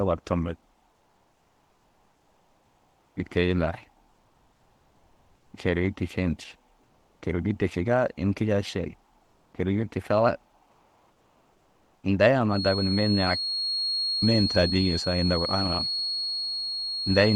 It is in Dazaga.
tombi. Te ke jillar kêrigi tiken, kêrigi tekegaa in kijai ši kêrigi tekegaa indaa i amma dagum mire ni ñarag. Mire ini tira addi gisoo inda gur raŋim, indaa i ini tira